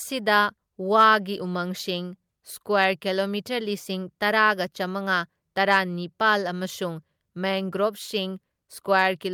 ꯑꯁꯤꯗ ꯋꯥꯒꯤ ꯎꯃꯪꯁꯤꯡ ꯁꯀ꯭ꯋꯥꯔ ꯀꯤꯂꯣꯃꯤꯇꯔ ꯂꯤꯁꯤꯡ ꯇꯔꯥꯒ ꯆꯥꯝꯃꯉꯥ ꯇꯔꯥꯅꯤꯄꯥꯜ ꯑꯃꯁꯨꯡ ꯃꯦꯡꯒ꯭ꯔꯣꯚꯁꯤꯡ ꯁꯀ꯭ꯋꯥꯔ